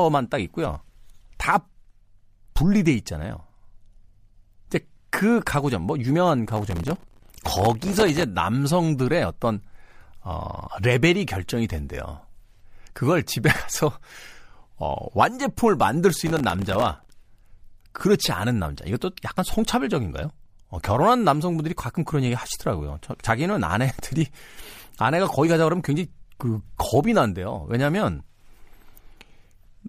딱 있고요. 다 분리돼 있잖아요. 이제 그 가구점, 뭐 유명한 가구점이죠. 거기서 이제 남성들의 어떤 어, 레벨이 결정이 된대요. 그걸 집에 가서 어, 완제품을 만들 수 있는 남자와 그렇지 않은 남자. 이것도 약간 성차별적인가요? 어, 결혼한 남성분들이 가끔 그런 얘기 하시더라고요. 저, 자기는 아내들이 아내가 거기 가자 그러면 굉장히 그 겁이 난대요. 왜냐하면